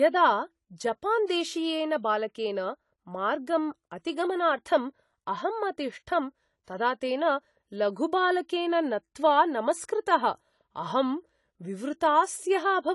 यदा जपान्देशीयेन बालकेन मार्गम् अतिगमनार्थम् अहम् अतिष्ठम्, तदा तेन लघुबालकेन नत्वा नमस्कृतः अहं विवृतास्यः अभवम्।